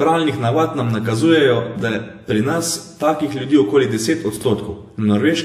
bralnih navad nam nakazujejo, da je pri nas takih ljudi okoli deset odstotkov, na Norveškem